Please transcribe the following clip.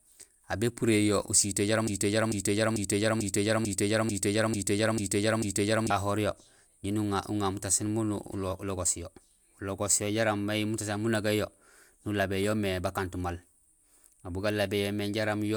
wa bépuréén usiit yo jaraam nusahoor ñé nuŋa mutaséén miin ulogoos yo. Ulogoos yo may jaraam may mutaséén munogéén yo, nulabéén yo mé bakanut maal. Aw bugalabéén mé jaraam